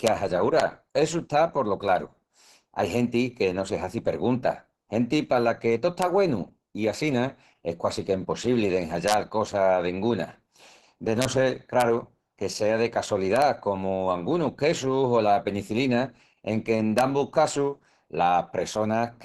hallaúra, essu está polo craru. Ai genti que no se hazi perguntas, genti pala que tó está güenu i assina es quasi qu'empossibli d'enhallal cosa denguna. De no sel, craru, que sea de casolidá comu angunus quesus o la penicilina, enque en dambus casus las pressonas